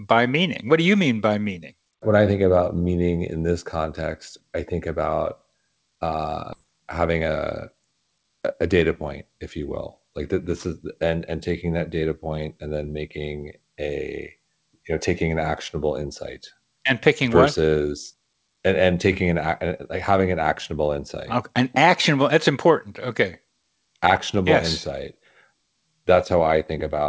by meaning? What do you mean by meaning? When I think about meaning in this context, I think about uh, having a a data point, if you will, like th- this is and and taking that data point and then making a you know taking an actionable insight and picking versus what? and and taking an like having an actionable insight. An actionable that's important. Okay. Actionable yes. insight that's how I think about